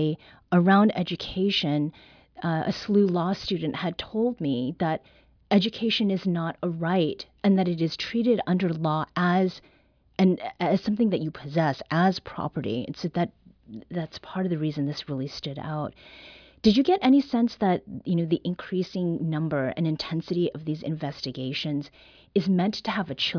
around education, uh, a SLU law student had told me that education is not a right and that it is treated under law as and as something that you possess as property. And so that that's part of the reason this really stood out. Did you get any sense that you know the increasing number and intensity of these investigations is meant to have a